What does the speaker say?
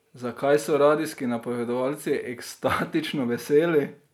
Zakaj so radijski napovedovalci ekstatično veseli?